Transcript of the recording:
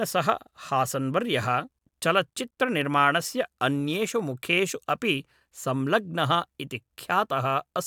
सह हासन्वर्यः चलच्चित्रनिर्माणस्य अन्येषु मुखेषु अपि संलग्नः इति ख्यातः अस्ति।